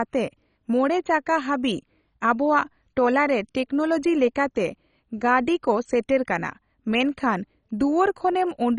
ᱠᱟᱛᱮᱜ ᱢᱚᱬᱮ ᱪᱟᱠᱟ ᱦᱟᱵᱤᱡ ᱟᱵᱚᱣᱟᱜ ᱴᱚᱞᱟᱨᱮ ᱴᱮᱠᱱᱳᱞᱳᱡᱤ ᱞᱮᱠᱟᱛᱮ ᱜᱟᱹ ᱰᱤ ᱠᱚ ᱥᱮᱴᱮᱨ ᱠᱟᱱᱟ, ᱢᱮᱱᱠᱷᱟᱱ ᱫᱩᱣᱟᱹᱨ ᱠᱷᱚᱱ ᱮᱢ ᱳᱸᱰᱳᱝ